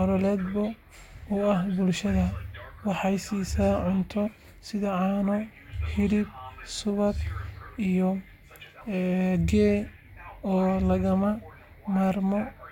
nololeed u ah bulshada. Waxay siisaa cunto sida caano, hilib, subag iyo ghee oo lagama maarmaan